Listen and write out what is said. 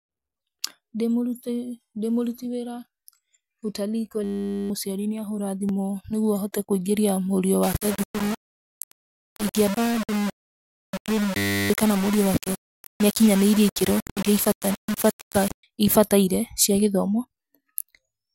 Ndĩ mũruti wĩra Utalii College mũciari nĩ ahũra thimũ nĩguo hote kũingĩria mũriũ wake thukuru, ingĩamba ndĩmũrie kana mũriũ wake nĩ akinyanĩirie ĩkĩro iria ibatairie cia gĩthomo,